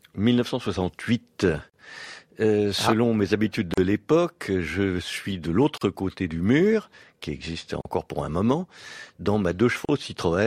1968. selon mes habitudes de l'époque, je suis de l'autre côté du mur, qui existait encore pour un moment, dans ma deux chevaux Citroën